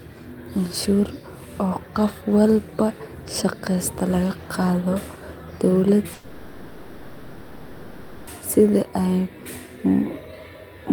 canshur oo qof walba shaqesta laga qaadho dawlada sidha ay